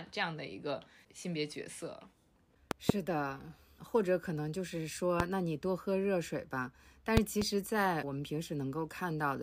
这样的一个性别角色。是的，或者可能就是说，那你多喝热水吧。但是其实，在我们平时能够看到的